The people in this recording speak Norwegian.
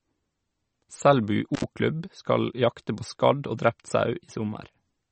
Selbu o-klubb skal jakte på skadd og drept sau i sommer.